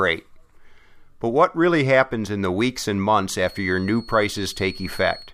great. But what really happens in the weeks and months after your new prices take effect?